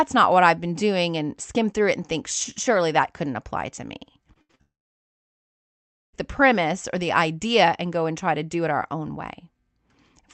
that's not what I've been doing, and skim through it and think, surely that couldn't apply to me? the premise or the idea and go and try to do it our own way. If